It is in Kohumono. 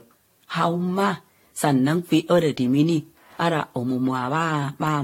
haubhaa saa naa kwe bha radamaana o ara omumua bha